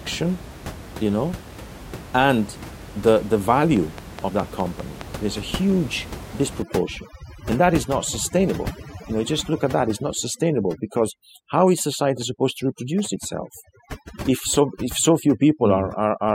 you know, and the the value of that company. There's a huge disproportion, and that is not sustainable. You know, just look at that; it's not sustainable because how is society supposed to reproduce itself? if so if so few people mm. are, are, are